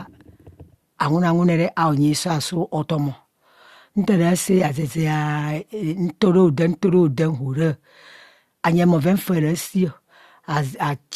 awunawune aonyi isao asuu otom. Ntara saa azezaa nto ro dem nto rodam horaa anyeng bhoven faara shiio. A